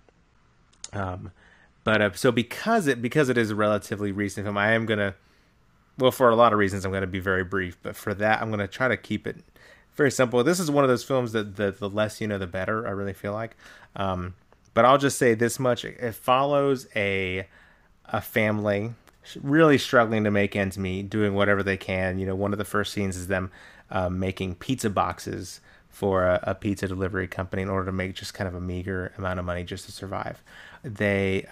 Um, but uh, so because it because it is a relatively recent film, I am gonna well for a lot of reasons I'm gonna be very brief. But for that, I'm gonna try to keep it very simple. This is one of those films that the the less you know, the better. I really feel like. Um, but I'll just say this much: it follows a a family really struggling to make ends meet, doing whatever they can. You know, one of the first scenes is them uh, making pizza boxes for a, a, pizza delivery company in order to make just kind of a meager amount of money just to survive. They